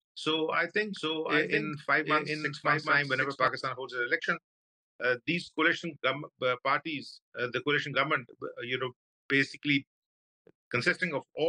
So I think in five months, six months' time, whenever Pakistan holds an election, uh, these coalition uh, parties, uh, the coalition government, you know, basically consisting of all